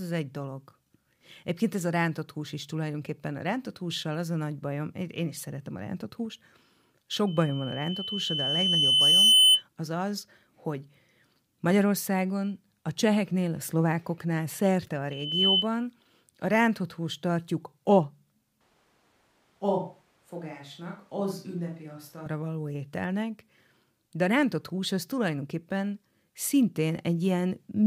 az egy dolog. Egyébként ez a rántott hús is tulajdonképpen a rántott hússal az a nagy bajom, én is szeretem a rántott húst, sok bajom van a rántott hússal, de a legnagyobb bajom az az, hogy Magyarországon, a cseheknél, a szlovákoknál, szerte a régióban a rántott húst tartjuk a, a fogásnak, az ünnepi asztalra való ételnek, de a rántott hús az tulajdonképpen szintén egy ilyen